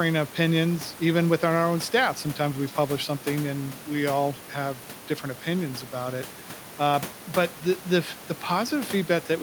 opinions even within our own staff. Sometimes we publish something and we all have different opinions about it. Uh, but the, the the positive feedback that